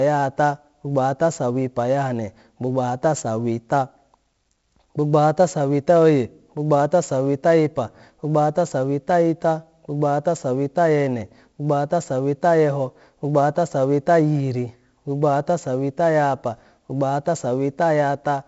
ayahata, gbogbo ahata sawepa ayahane, gbogbo ahata saweta, gbogbo ahata saweta ayepa, gbogbo ahata saweta ayeta, gbogbo ahata saweta ayene, gbogbo ahata saweta ayeho, gbogbo ahata saweta ayihiri, gbogbo ahata saweta ayahapa, gbogbo ahata saweta ayehata,